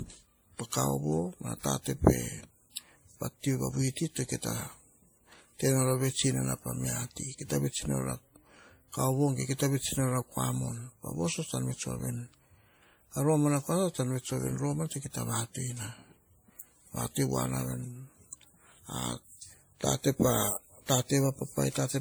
pe kaovo, mana tate pati va vuiti to kita tenor a vets inana mia ti. Kita vets inana nor a kaovo, ge kita vets inana nor a kua mon. Pa voso tsan vets voa veni. Romana kora tsan vets voa vaii, romana kora no kita vatoi na vatoi voa na veni. A tate vapapai tate